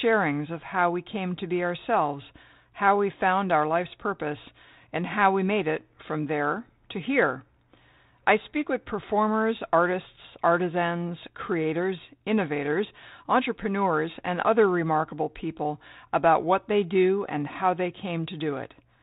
sharings of how we came to be ourselves, how we found our life's purpose, and how we made it from there to here. I speak with performers, artists, artisans, creators, innovators, entrepreneurs, and other remarkable people about what they do and how they came to do it.